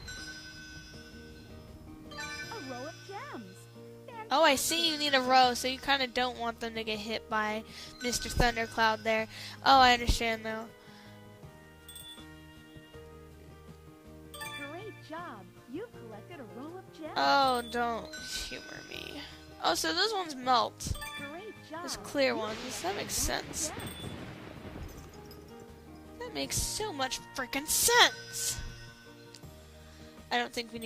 Oh, I see you need a row, so you kind of don't want them to get hit by Mr. Thundercloud there. Oh, I understand now. Oh, don't humor me. Oh, so those ones melt. Those clear ones. That makes sense. That makes so much freaking sense! I don't think we